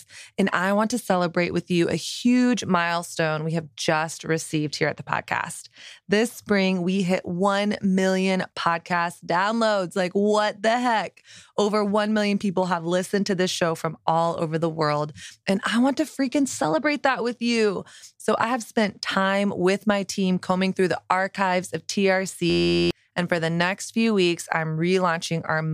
And I want to celebrate with you a huge milestone we have just received here at the podcast. This spring, we hit 1 million podcast downloads. Like, what the heck? Over 1 million people have listened to this show from all over the world. And I want to freaking celebrate that with you. So I have spent time with my team combing through the archives of TRC and for the next few weeks, I'm relaunching our